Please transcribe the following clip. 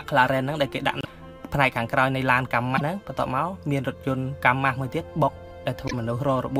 McLaren ហ្នឹងដែលគេដាក់ផ្នែកខាងក្រោយនៃឡានកាម្នឹងបន្ទាប់មកមានរថយន្តកាម៉ាស់មួយទៀតបុកដែលធ្វមនុស្សរងរបួ